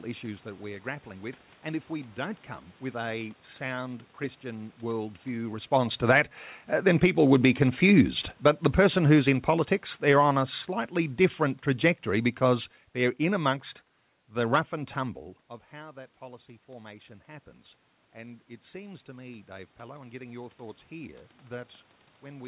issues that we are grappling with, and if we don't come with a sound Christian worldview response to that, uh, then people would be confused. But the person who's in politics, they're on a slightly different trajectory because they're in amongst the rough and tumble of how that policy formation happens. And it seems to me, Dave Pellowe, and getting your thoughts here, that when we